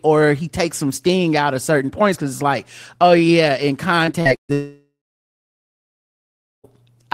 or he takes some sting out of certain points because it's like, oh yeah, in context, this